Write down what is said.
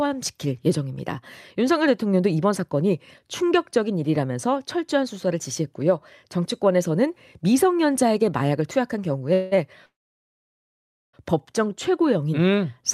포함시킬 예정입니다. 윤석열 대통령도 이번 사건이 충격적인 일이라면서 철저한 수사를 지시했고요. 정치권에서는 미성년자에게 마약을 투약한 경우에 법정 최고형인 음.